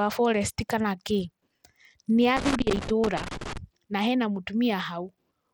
wa forest kana kĩ, nĩ athuri a itũra na hena mũtumia hau